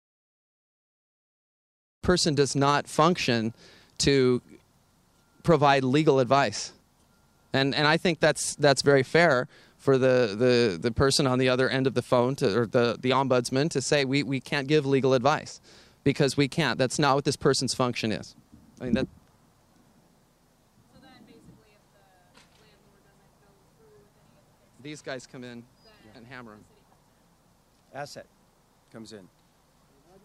Okay, because it, this, this person does not function to provide legal advice. And, and I think that's, that's very fair for the, the, the person on the other end of the phone to, or the, the ombudsman to say, we, we can't give legal advice because we can't. That's not what this person's function is. I mean, that, these guys come in yeah. and hammer them. ASET comes in.